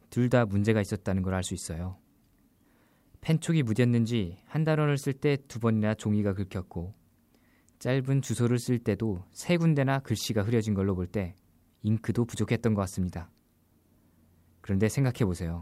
둘 다 문제가 있었다는 걸 알 수 있어요. 펜촉이 무뎠는지 한 단어를 쓸 때 두 번이나 종이가 긁혔고 짧은 주소를 쓸 때도 세 군데나 글씨가 흐려진 걸로 볼 때 잉크도 부족했던 것 같습니다. 그런데 생각해 보세요.